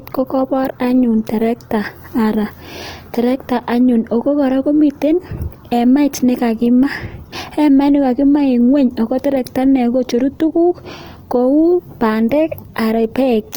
kokabor anyun tractor ara tractor anyun ako kora komite hemait nekakimaa, hemait nekakimaa ing' ng'wuny ako tractorne kocheru tuguuk kouu bandek ara peek